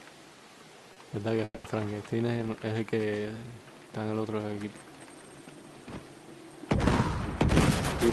Verdad que Frankenstein es el que Está en el otro equipo. Y